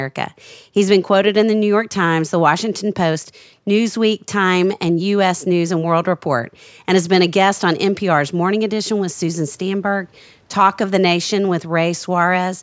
America. He's been quoted in The New York Times, The Washington Post, Newsweek, Time, and U.S. News and World Report, and has been a guest on NPR's Morning Edition with Susan Stamberg, Talk of the Nation with Ray Suarez,